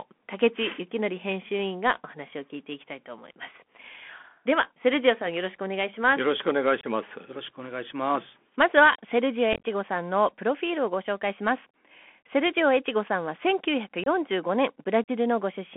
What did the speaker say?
竹地幸則編集員がお話を聞いていきたいと思いますではセルジオさんよろしくお願いしますよろしくお願いしますよろしくお願いしますまずはセルジオ越後さんのプロフィールをご紹介しますセルジオ越後さんは1945年ブラジルのご出